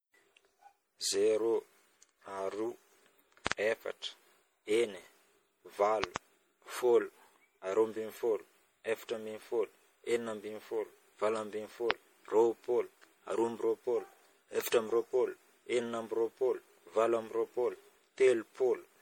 Zéro, aroa, efatra, eni, valo, folo, aroa ambin'ny folo, efatra ambin'ny folo, enina amin'ny folo, valo ambin'ny folo, roapolo, aroa amby roapolo, efatra amby roampolo, enina amby roapolo, valo amby roapolo, telopolo.